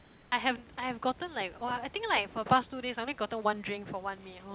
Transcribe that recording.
I have I have gotten like [wah] I think like for the past two days I only gotten one drink for one meal